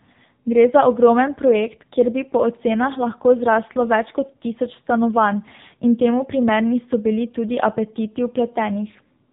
Gre za ogromen projekt, kjer bi po ocenah lahko zraslo več kot tisoč stanovanj, in temu primerni so bili tudi apetiti vpletenih.